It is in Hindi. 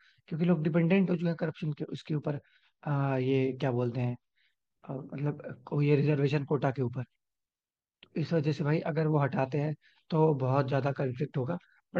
क्योंकि लोग डिपेंडेंट हो चुके हैं करप्शन के उसके ऊपर आ, ये क्या बोलते हैं अ, मतलब को- ये रिजर्वेशन कोटा के ऊपर तो इस वजह से भाई अगर वो हटाते हैं तो बहुत ज्यादा कंफ्लिक्ट होगा बट